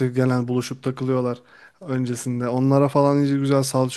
gelen buluşup takılıyorlar öncesinde. Onlara falan iyice güzel salça